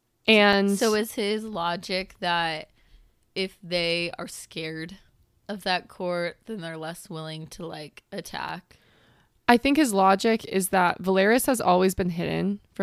And so is his logic that if they are scared of that court, then they're less willing to like attack. I think his logic is that Velaris has always been hidden from